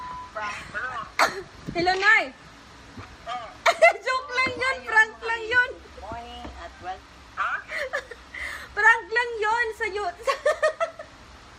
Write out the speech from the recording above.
Hello, Nay. Oh. sa YouTube.